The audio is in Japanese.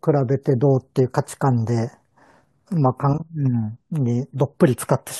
比べてどうっていう価値観で、まあ、かん、うん、にどっぷり使ってし